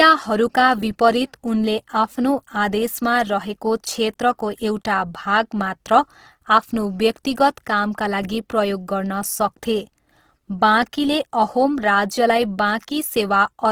डङ्गरियाहरूका विपरीत उनले आफ्नो आदेशमा रहेको क्षेत्रको एउटा भाग मात्र आफ्नो व्यक्तिगत कामका लागि प्रयोग गर्न सक्थे, बाँकीले अहोम राज्यलाई बाँकी सेवा